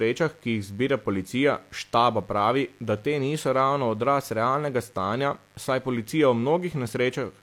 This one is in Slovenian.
nesrečah, ki jih zbira policija, Štaba pravi, da te niso ravno odraz realnega stanja, saj policija o mnogih nesrečah